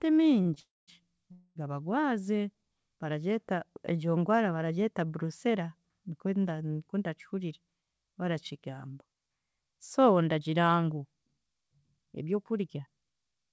mingi gabagwaze, baragyeta egyo ngwara baragyeta brucella, nikwe nda- nikwe ndakihurira barakigamba. So ndagira ngu ebyokudya